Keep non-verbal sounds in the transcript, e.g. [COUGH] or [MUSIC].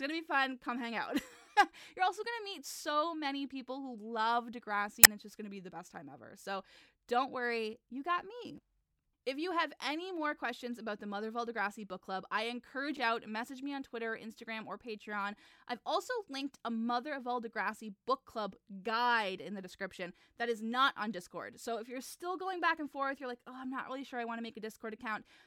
going to be fun. Come hang out. [LAUGHS] You're also going to meet so many people who love Degrassi and it's just going to be the best time ever. So don't worry, you got me. If you have any more questions about the Mother Degrassi Book Club, I encourage out, message me on Twitter, Instagram, or Patreon. I've also linked a Mother of Degrassi Book Club guide in the description that is not on Discord. So if you're still going back and forth, you're like, oh, I'm not really sure I want to make a Discord account,